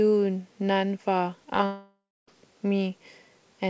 Du Nanfa Ang Mooi